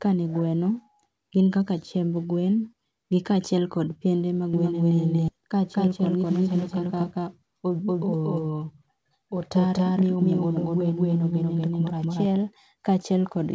ikane gweo, gin kaka chiemb gwen, kaachiel kod piende ma gwen nindie, kaachiel kod gik machalo kaka, o otar miumo go gwen mondo ginind kumoro achiel, kaachiel kod